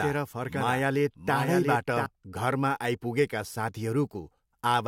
फर्कँदा मायाले टाढैबाट घरमा आइपुगेका साथीहरूको